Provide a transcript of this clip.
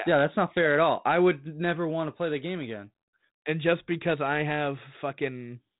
yeah, that's not fair at all. I would never want to play the game again. And just because I have fucking,